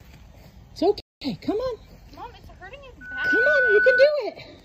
It's okay. Come on. Mom, it's hurting his back. Come on, you can do it.